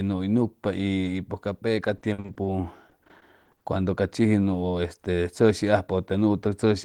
guu jucpa pes ca peca tiempo cuando ca chij guu este cheshajapa o te guu cheshajapa